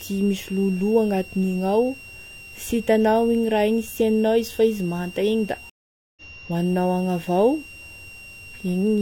misy lo lo agnatinin'igny ao, sy hitanao igny raha sy henonao fa izy manta igny, hoaninao agny avao, igny